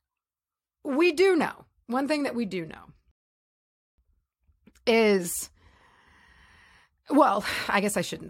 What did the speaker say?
we do know one thing that we do know is well, I guess I shouldn't